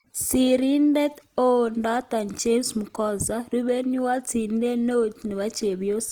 Sirindeet �eoo -Doto James Mgosha. Rupeiywot sirindet neoo-chepyoso